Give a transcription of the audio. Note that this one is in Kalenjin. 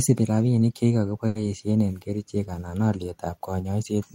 moisipi rapinik chekikeboishen en kerichek anan ko olyetab kanyoiset